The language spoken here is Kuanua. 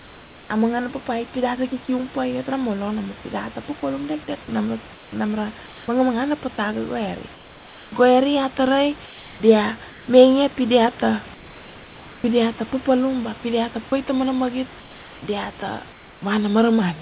a manga na papait pi data kikiung pa iat ra molono, ma pi data papalum dekdek nam ra, nam ra manga mangana pata ga goieri. Goieri a tarai dia mainge pi dia ta, pi dia ta papalum ba pi dia ta pait ta mana magit, dia ta vana ma ra money,